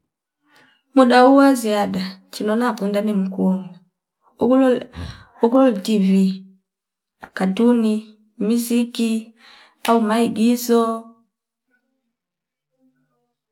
Muda uwa ziada chino na kwenda nimkuunda ungunol ugol tivi katuni miziki au maigizo